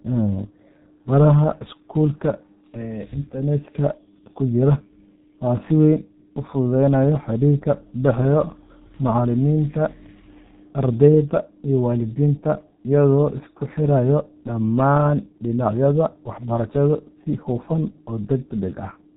baraha iskuulka ee internetka ku jira waxay si weyn u fududeeyaan xiriirka u dhexeeya macallimiinta, ardayda, iyo waalidiinta iyagoo isku xira dhammaan dhinacyada waxbarashada si hufan oo degdeg ah.